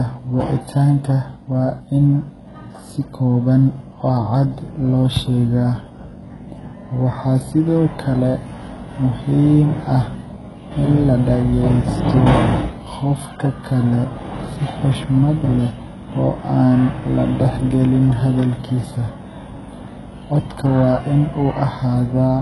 wicitaanka waa in si kooban oo cad loo sheegaa. Waxaa sidoo kale muhiim ah in la dhageysto qofka kale si xushmad leh oo aan la dhex gelin hadalkiisa. Codka waa in uu ahaadaa